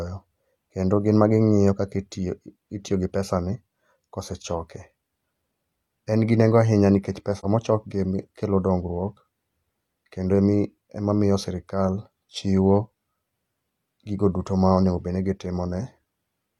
Kendo gin ema gi ng'iyi kaka itiyo gi [cspesa ni kose choke. En gi nengo ahinya nikech pesa mo chokgi kelo dongruok. Kendo en emami ema miyo sirikal chiwo gigo duto ma onego bedni gi timone